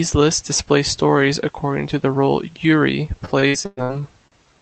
These lists display stories according to the role "yuri" plays in them.